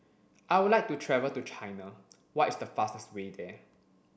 I would like to travel to China what is the fastest way there